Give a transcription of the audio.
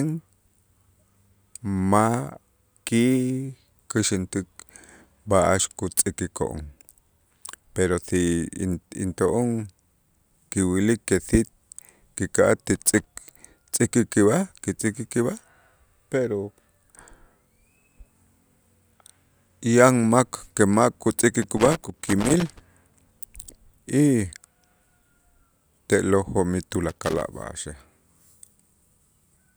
ma' kikäxäntik b'a'ax kutz'ikiko'on, pero si in- into'on kiwilik que si kika'aj ti tz'äkik kib'aj, kitz'äk kib'aj, pero yan mak que mak kutz'äkik kib'aj kukimil y te'lo' jo'mij tulakal a' b'a'axej.